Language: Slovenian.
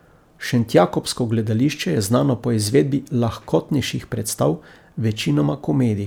Šentjakobsko gledališče je znano po izvedbi lahkotnejših predstav, večinoma komedij.